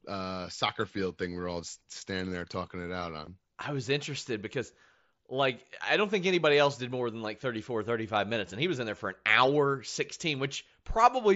uh, soccer field thing. We are all standing there talking it out on. I was interested because like I don't think anybody else did more than like 34 35 minutes and he was in there for an hour 16 which probably